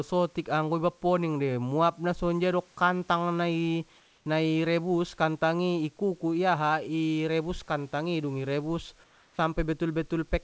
sotik anggo iba poning dei muapna sonjia do kantang nai-nai rebus kantang i kuku i aha i rebus kantang i dung i rebus sampe betul betul pekat